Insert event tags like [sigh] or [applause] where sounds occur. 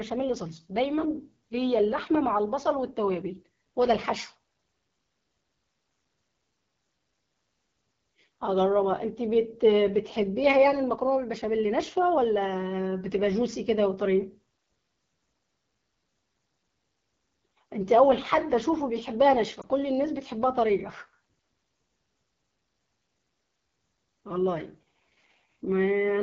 بالبشاميل صلصه دايما هي اللحمه مع البصل والتوابل وده الحشو هجربها انت بت... بتحبيها يعني المكرونه بالبشاميل ناشفه ولا بتبقى جوسي كده وطريه انت اول حد اشوفه بيحبها ناشفه كل الناس بتحبها طريه [laughs] والله ما